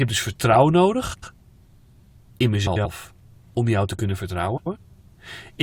heb dus vertrouwen nodig in mezelf om jou te kunnen vertrouwen. Ik,